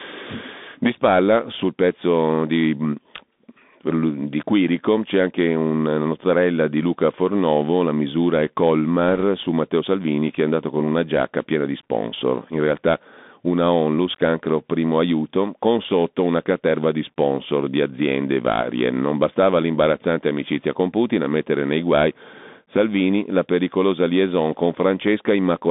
Di spalla, sul pezzo di di Quiricom c'è anche una notarella di Luca Fornovo, la misura è Colmar su Matteo Salvini che è andato con una giacca piena di sponsor. In realtà una onlus cancro primo aiuto con sotto una caterva di sponsor di aziende varie. Non bastava l'imbarazzante amicizia con Putin a mettere nei guai Salvini, la pericolosa liaison con Francesca Immacolata